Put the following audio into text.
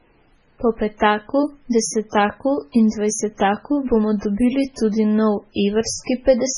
Po petaku, desetaku in dvajsetaku bomo dobili tudi nov evrski